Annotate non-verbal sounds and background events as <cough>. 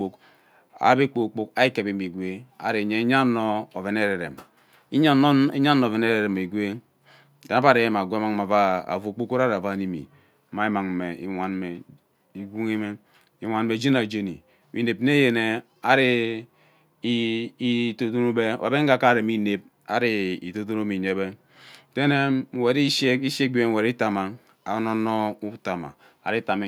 kpok ebe kpoo kpok ari ikevi me igwe ari enye enya ano oven ererem ari enye enya ano oven eremem igwee ebe aremini agwee ebe ammangme avu ogbogorari avai mimi ari mmangme iwanme igwu gwuni mme iwan me jeni jeni we inep nneyene ari ee <hesitation> idodonome ari dodonome iyebe then nwet ishi egbi we vene uwet itama ono ono utam ari itana